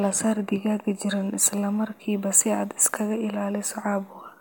Kala saar digaaga jiran isla markiiba si aad isaga ilaaliso caabuqa.